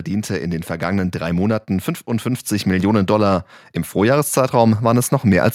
verdiente in den vergangenen drei Monaten 55 Millionen Dollar. Im Vorjahreszeitraum waren es noch mehr als